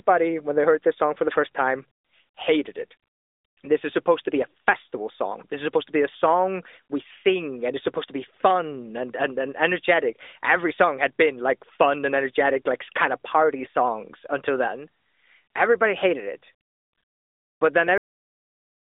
when they heard this song for the first time, hated it. This is supposed to be a festival song. This is supposed to be a song we sing and it's supposed to be fun and, and, and energetic. Every song had been like fun and energetic, like kind of party songs until then. Everybody hated it. But then everybody